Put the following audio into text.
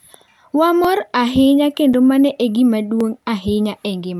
Wamor ahinya kendo mano e gima duong ' ahinya e